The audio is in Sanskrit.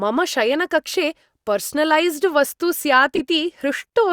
मम शयनकक्षे पर्सनलैस्ड् वस्तु स्यात् इति हृष्टोस्मि।